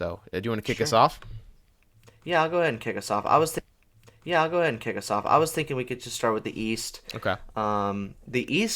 So uh, do you want to kick sure. us off? Yeah, I'll go ahead and kick us off. I was thinking we could just start with the East. Okay. Um, the East,